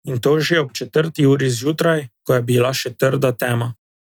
In to že ob četrti uri zjutraj, ko je bila še trda tema.